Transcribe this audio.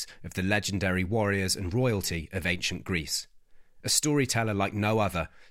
of the legendary warriors and royalty of ancient Greece. A storyteller like no other,